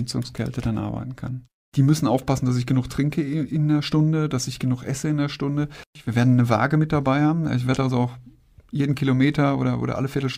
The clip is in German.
Verdunstungskälte dann arbeiten kann. Die müssen aufpassen, dass ich genug trinke in der Stunde, dass ich genug esse in der Stunde. Wir werden eine Waage mit dabei haben. Ich werde also auch jeden Kilometer oder, oder alle